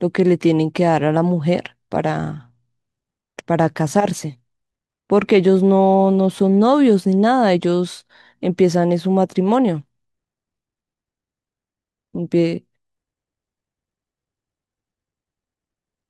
lo que le tienen que dar a la mujer para, para casarse, porque ellos no, no son novios ni nada, ellos empiezan en su matrimonio. Empie-